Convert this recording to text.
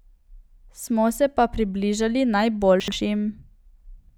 Smo se pa približali najboljšim.